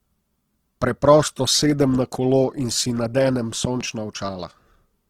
Preprosto sedem na kolo in si nadenem sončna očala ...